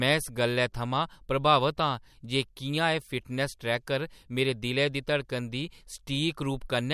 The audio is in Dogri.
में इस गल्लै थमां प्रभावत आं जे किʼयां एह् फिटनैस्स ट्रैकर मेरे दिलै दी धड़कना दी सटीक रूप कन्नै